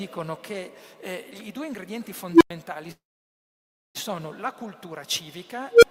dicono che eh, i due ingredienti fondamentali sono la cultura civica